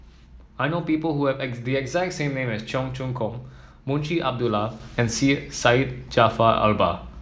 I know people who have the exact name as Cheong Choong Kong Munshi Abdullah and Syed Jaafar Albar